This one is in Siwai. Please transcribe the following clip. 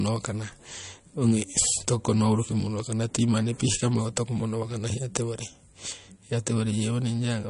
ruki mono kana tii manni pihkamoko toku mono wakana hiya tiwori. Hiya tiwori yewoning ya